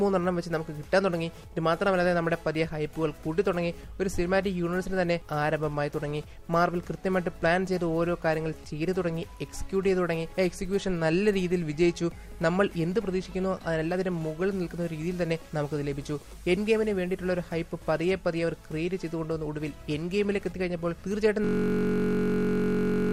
മൂന്നെണ്ണം വെച്ച് നമുക്ക് കിട്ടാൻ തുടങ്ങി ഇത് മാത്രമല്ലാതെ നമ്മുടെ പതിയെ ഹൈപ്പുകൾ കൂട്ടി തുടങ്ങി ഒരു സിനിമാറ്റിക് യൂണിവേഴ്സിന് തന്നെ ആരംഭമായി തുടങ്ങി മാർവൽ കൃത്യമായിട്ട് പ്ലാൻ ചെയ്ത് ഓരോ കാര്യങ്ങൾ ചെയ്തു തുടങ്ങി എക്സിക്യൂട്ട് ചെയ്തു തുടങ്ങി എക്സിക്യൂഷൻ നല്ല രീതിയിൽ വിജയിച്ചു നമ്മൾ എന്ത് പ്രതീക്ഷിക്കുന്നു അതിനെല്ലാത്തിനും മുകളിൽ നിൽക്കുന്ന രീതിയിൽ തന്നെ നമുക്കിതിൽ ലഭിച്ചു എൻ ഗെയിമിന് വേണ്ടിയിട്ടുള്ള ഒരു ഹൈപ്പ് പതിയെ പതിയെ അവർ ക്രിയേറ്റ് ചെയ്തുകൊണ്ടുവന്ന് ഒടുവിൽ എൻ ഗെയിമിലേക്ക് എത്തിക്കഴിഞ്ഞപ്പോൾ തീർച്ചയായിട്ടും